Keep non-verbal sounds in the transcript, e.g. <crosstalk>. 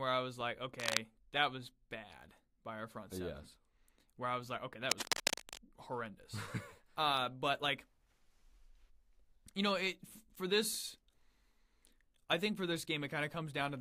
where I was like, okay, that was bad by our front seven. Yes where I was like, okay, that was horrendous. <laughs> uh, but like, you know, it for this. I think for this game, it kind of comes down to